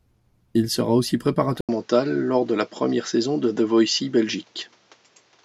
Il sera aussi préparateur mental lors de la première saison de The Voici Belgique.